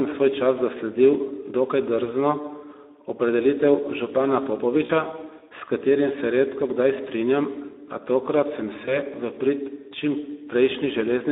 svoj čas zasledil dokaj drzno opredelitev župana Popoviča, s katerim se redkokdaj strinjam, a tokrat sem se, v prid čimprejšnji železniški